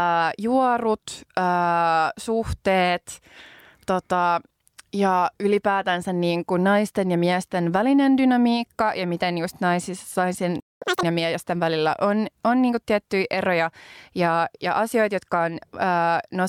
ää, juorut, ää, suhteet, tota, ja ylipäätänsä niin kuin naisten ja miesten välinen dynamiikka ja miten just naisissa, naisten ja miesten välillä on, on niin kuin tiettyjä eroja ja, ja asioita, jotka on ää,